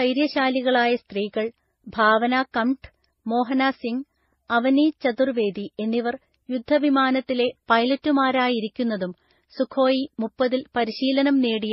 ധൈര്യശാലികളായ സ്ത്രീകള്‍, ഭാവനാ കംഠ്, മോഹനാ സിംഗ്, അവനീ ചതുര്‍ വ്വേദി എിന്നിവര്‍ യുദ്ധവിമാനത്തിലെ പൈലറ്റുമാരായിരിക്കുന്നതും സുഖോയി മുപ്പതില്‍ പരിശീലനം നേടുന്നതും